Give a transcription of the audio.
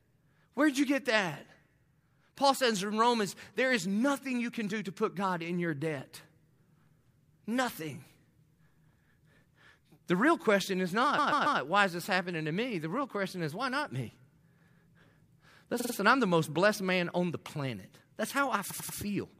Where'd you get that? Paul says in Romans, There is nothing you can do to put God in your debt. Nothing. The real question is not, Why is this happening to me? The real question is, Why not me? Listen, I'm the most blessed man on the planet. That's how I feel.